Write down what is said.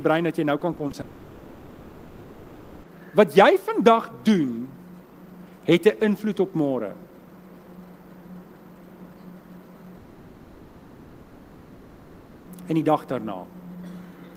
brein dat jy nou kan konsentreer. Wat jy vandag doen het 'n invloed op môre. En die dag daarna.